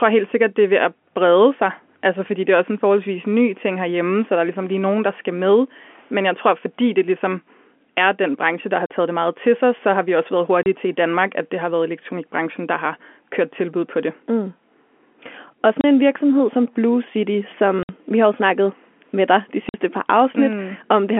helt sikkert, det er ved at brede sig, altså fordi det er også en forholdsvis ny ting herhjemme, så der er ligesom lige nogen, der skal med. Men jeg tror, fordi det ligesom er den branche, der har taget det meget til sig, så har vi også været hurtige til i Danmark, at det har været elektronikbranchen, der har kørt tilbud på det. Mm. Og sådan en virksomhed som Blue City, som vi har jo snakket med dig de sidste par afsnit, mm. om det her